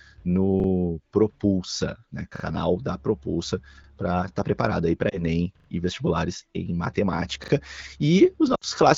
no Propulsa, né, canal da Propulsa para estar tá preparado aí para Enem e vestibulares em matemática e os nossos clássicos